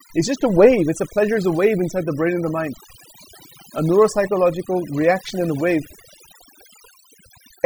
it's just a wave it's a pleasure is a wave inside the brain and the mind a neuropsychological reaction and a wave